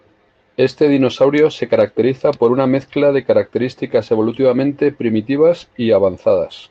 Este dinosaurio se caracteriza por una mezcla de características evolutivamente primitivas y avanzadas.